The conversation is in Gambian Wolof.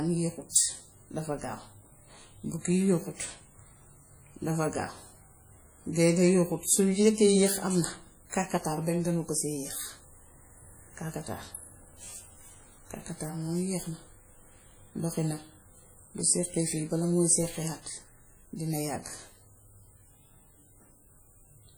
Jaan yeexut dafa gaaw. Bukki yeexut dafa gaaw. Gaynde yeexut. Su nekkee yeex am na kàkkatar benn gënu ko see yeex. Kàkkatar, kàkkatar moom yeex na; doxinam, bu seqee fii bala moo seqihaat dina yàgg.